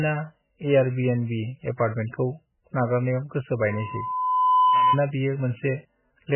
Airbnb एपार्टमेन्टखौ नागारनायाव गोसो बायनायसै, मानोना बेयो मोनसे